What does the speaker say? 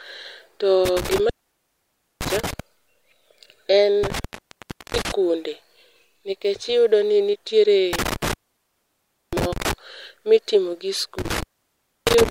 To en sikunde. Nikech iyudo ni nitiere ma itimo gi skunde. Iyudo